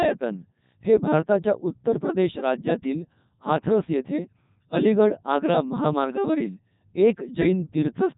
मंगलायतन हे भारताच्या उत्तर प्रदेश राज्यातील हाथरस येथे अलीगढ आग्रा महामार्गावरील एक जैन तीर्थस्थळ